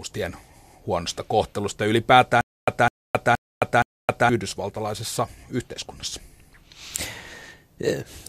mustien huonosta kohtelusta ja ylipäätään yhdysvaltalaisessa yhteiskunnassa